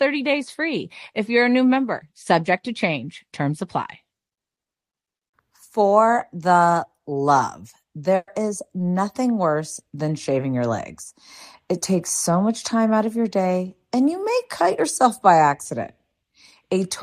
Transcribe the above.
30 days free if you're a new member, subject to change. Terms apply. For the love, there is nothing worse than shaving your legs. It takes so much time out of your day, and you may cut yourself by accident. A